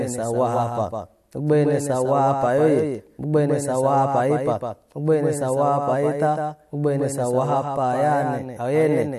ene sawahapa, gbogbo ene sawahapa ayoye, gbogbo ene sawahapa ayepa, gbogbo ene sawahapa ayeta, gbogbo ene sawahapa ayahane-ayene,